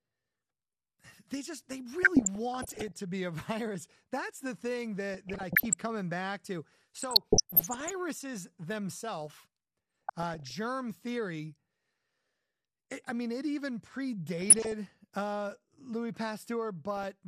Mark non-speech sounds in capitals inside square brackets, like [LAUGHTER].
they just they really want it to be a [LAUGHS] virus. That's the thing that that I keep coming back to. So viruses themselves, uh, germ theory. It, I mean, it even predated uh, Louis Pasteur, but